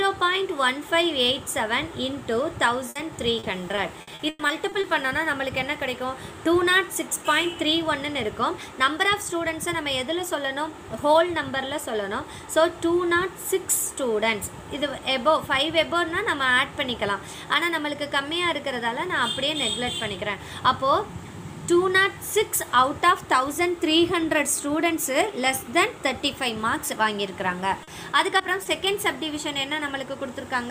point one five eight seven into thousand three hundred இதை multiple பண்ணோன்னா நம்மளுக்கு என்ன கிடைக்கும் two not six point three ஒன்றுன்னு இருக்கும் நம்பர் ஆஃப் ஸ்டூடெண்ட்ஸை நம்ம எதில் சொல்லணும் ஹோல் நம்பரில் சொல்லணும் so two not six students இது எபோ ஃபைவ் எபோன்னா நம்ம ஆட் பண்ணிக்கலாம் ஆனால் நம்மளுக்கு கம்மியாக இருக்கிறதால நான் அப்படியே நெக்லெக்ட் பண்ணிக்கிறேன் அப்போது two not six out of thousand three hundred students less than thirty five marks வாங்கியிருக்கிறாங்க அதுக்கப்புறம் செகண்ட் சப்டிவிஷன் என்ன நம்மளுக்கு கொடுத்துருக்காங்க